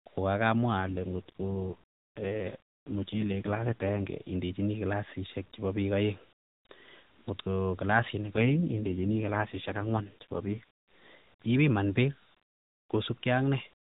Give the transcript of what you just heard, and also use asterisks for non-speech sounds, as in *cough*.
kokakamwa ale ngot ko *hesitation* mchelek kilasit akeng'e indechini kilasishek chepo peek aeng', ngot ko kilasinik aeng' indechini kilasishek ang'wan chepo peek, ipiman peek kosup kei ak ne,